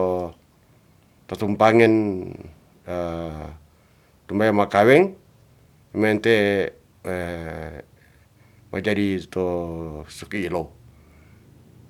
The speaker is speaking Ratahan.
tatumpangen tu maya ma kaweng mente ma jadi to sepi low